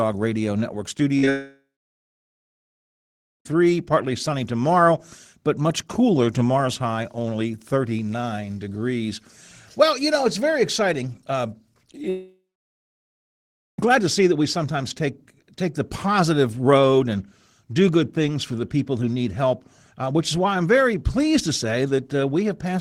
Radio Network studios. 53, partly sunny tomorrow, but much cooler tomorrow's high, only 39 degrees. Well, you know, it's very exciting uh, in glad to see that we sometimes take, take the positive road and do good things for the people who need help uh, which is why I'm very pleased to say that uh, we have passed